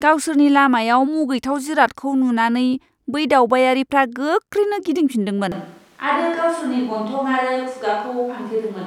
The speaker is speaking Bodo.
गावसोरनि लामायाव मुगैथाव जिरादखौ नुनानै बै दावबायारिफ्रा गोख्रैनो गिदिंफिन्दोंमोन आरो गावसोरनि गन्थं आरो खुगाखौ फांथेदोंमोन।